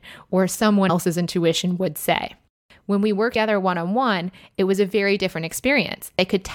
or someone else's intuition would say. When we worked together one on one, it was a very different experience. I could